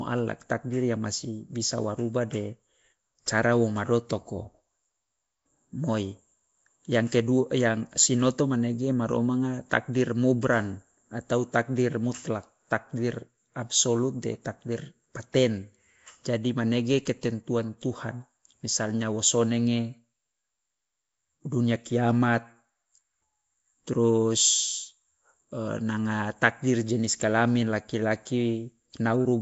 mualaq, takdir yang masih bisa wa rubah de cara wo ma dotoko, moi. Yang kedu yang sinoto manege ma romanga takdir mubran atau takdir mutlak, takdir absolut de takdir paten, jadi manege ketentuan tuhan, misalnya wo sonenge, dunia kiamat, trus nanga takdir jenis kelamin laki laki nauru